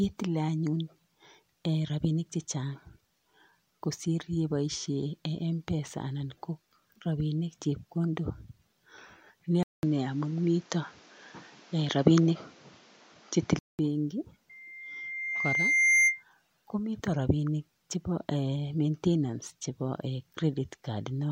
ketilei anyun rabinik chechang kosir neboishe mpesa anan rabinik chepkondok. Ni amune, amun mito rabinik chetilei benki kora komito rabinik chebo maintanance chebo credit card